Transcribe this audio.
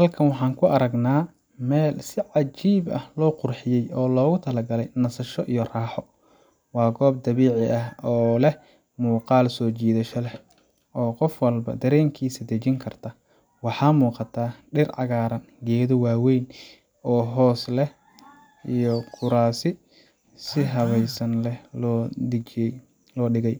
Halkan waxaan ku aragnaa meel si cajiib ah loo qurxiyey oo loogu talagalay nasasho iyo raaxo. Waa goob dabiici ah oo leh muuqaal soo jiidasho leh, oo qof walba dareenkiisa dejin karta. Waxaa muuqata dhir cagaaran, geedo waaweyn oo hoos leh, iyo kuraas si habsami leh loo dhigay